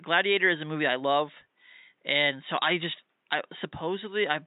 Gladiator is a movie I love, and so I just I supposedly I